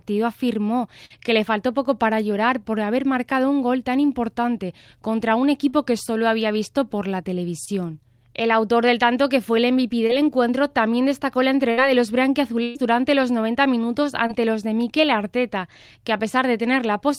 partido afirmó que le faltó poco para llorar por haber marcado un gol tan importante contra un equipo que solo había visto por la televisión. El autor del tanto, que fue el MVP del encuentro, también destacó la entrega de los blanquiazules durante los 90 minutos ante los de Mikel Arteta, que a pesar de tener la